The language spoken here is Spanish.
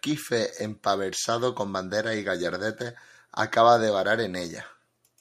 esquife empavesado con banderas y gallardetes, acababa de varar en ella